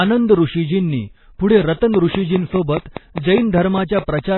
आनंदऋषीजींनी पुढे रतनऋषीजींसोबत जैन धर्माच्या प्रचाराचे